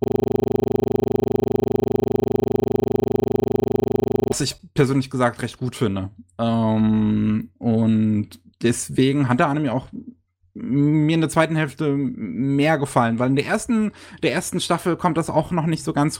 was ich persönlich gesagt recht gut finde. Ähm, und deswegen hat der Anime auch mir in der zweiten Hälfte mehr gefallen, weil in der ersten, der ersten Staffel kommt das auch noch nicht so ganz